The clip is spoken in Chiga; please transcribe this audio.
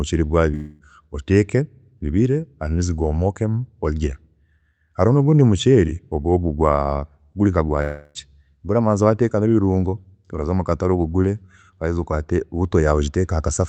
omuceeri gwa bira, oteeke bibire, amaizi gomookemu orye, hariho nogundi muceeri gwe guri nka gwakinekye, gwe orabanza wateekamu ebirungo, oraza mukatare obigure, waheza okwaate buto yaawe ogiteeke